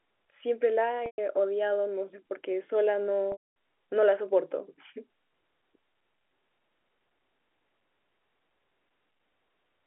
siempre la he odiado, no sé por qué, sola no, no la soporto.